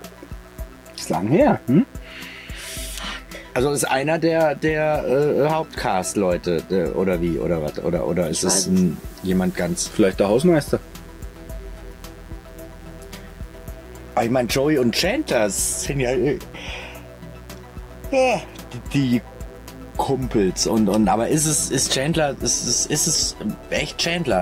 Ist lang her, hm? Also ist einer der, der äh, Hauptcast-Leute äh, oder wie oder was? Oder, oder ist es ein, jemand ganz. Vielleicht der Hausmeister. Aber ah, ich meine, Joey und Chandler sind ja. Äh, die, die Kumpels und, und aber ist es, ist Chandler, ist es, ist es echt Chandler?